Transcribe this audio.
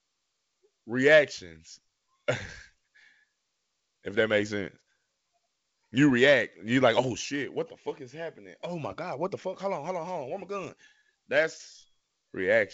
reactions. if that makes sense. You react. You like, oh shit, what the fuck is happening? Oh my god, what the fuck? Hold on, hold on, hold on. Where my gun? That's reaction.